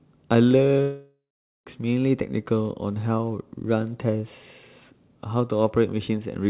I learnt mainly technical on how run tests how to operate machines and read